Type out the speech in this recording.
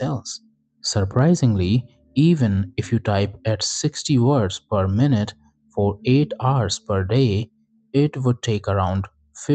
cells. Surprisingly, even if you type at 60 words per minute for 8 hours per day, it would take around